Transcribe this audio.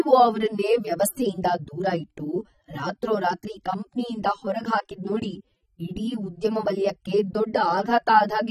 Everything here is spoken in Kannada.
ಅವ್ರನ್ನೇ ವ್ಯವಸ್ಥೆಯಿಂದ ದೂರ ಇಟ್ಟು, ರಾತ್ರೋರಾತ್ರಿ ಕಂಪ್ನಿಯಿಂದ ಹೊರ್ಗ್‌ಹಾಕಿದ್ನೋಡಿ ಇಡೀ ಉದ್ಯಮವಲಯಕ್ಕೇ ದೊಡ್ಡ್‌ ಆಘಾತ ಆದ್ಹಾಗಿತ್ತು.